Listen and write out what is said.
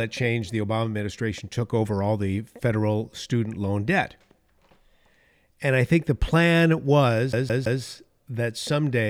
that changed. The Obama administration took over all the federal student loan debt. And I think the plan was that someday